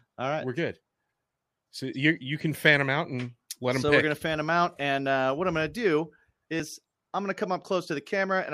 All right. We're good. So you you can fan them out and let them. So pick. we're gonna fan them out, and uh, what I'm gonna do is I'm gonna come up close to the camera, and